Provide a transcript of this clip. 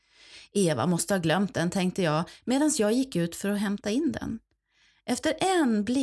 Eva måste ha glömt den, tänkte jag medan jag gick ut för att hämta in den. Efter en